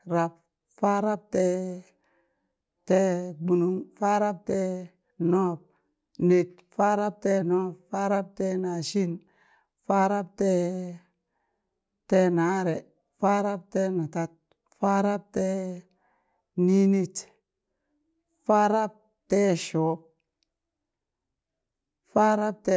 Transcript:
farab te tegbunung, farabteenub net, farabteenub, farabteenashin, farabtee teenare, farabteenatad, farabteeninit, farabteeshub farabteeshub